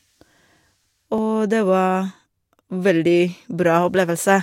Og det var veldig bra opplevelse.